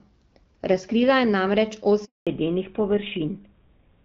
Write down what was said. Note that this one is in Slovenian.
Razkrila je namreč osem ledenih površin.